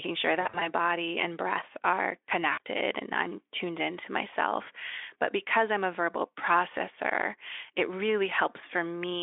making sure that my body and breath are connected and I'm tuned into myself. But because I'm a verbal processor, it really helps for me